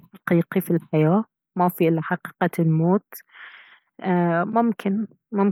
حقيقي في الحياة مافي الا حقيقة الموت ايه ممكن